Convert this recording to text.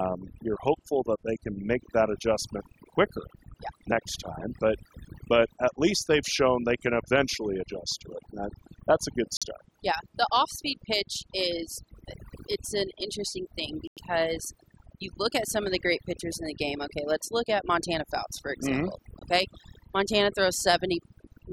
Um, you're hopeful that they can make that adjustment quicker yeah next time but but at least they've shown they can eventually adjust to it that that's a good start yeah the off speed pitch is uh, it's an interesting thing because you look at some of the great pitchers in the game okay let's look at montana fouts for mm-hmm. example mm-hmm. okay montana throws 70